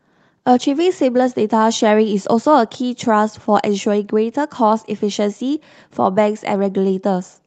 achieving seamless data sharing is also a key thrust for ensuring greater cost efficiency for banks and regulators